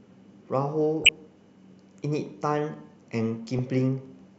Raoul Encik Tan and Kipling